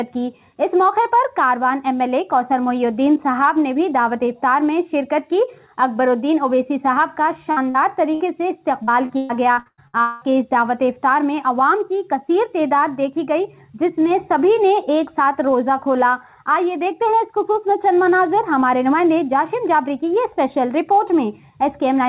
की इस मौके पर कारवान एमएलए कौसर मोहुद्दीन साहब ने भी दावत इफ्तार में शिरकत की अकबरुद्दीन अवैसी साहब का शानदार तरीके से इस्तबाल किया गया आज के इस दावत इफ्तार में आवाम की कसीर तदाद देखी गई जिसमें सभी ने एक साथ रोज़ा खोला आइए देखते हैं इस खसूस में चंद मनाजिर हमारे नुमाइंदे जाशिम जाबरी की ये स्पेशल रिपोर्ट में एस के एम नाइन्टी